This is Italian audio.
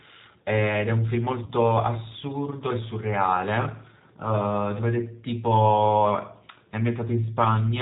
ed è un film molto assurdo e surreale, eh, dove è tipo è ambientato in Spagna